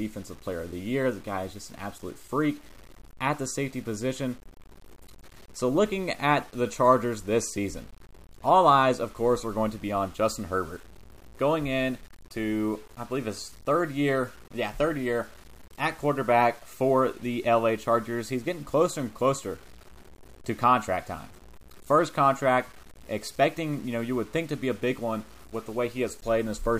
Defensive Player of the Year. The guy is just an absolute freak at the safety position. So, looking at the Chargers this season, all eyes, of course, are going to be on Justin Herbert going in to, I believe, his third year. Yeah, third year at quarterback for the LA Chargers. He's getting closer and closer to contract time. First contract, expecting, you know, you would think to be a big one with the way he has played in his first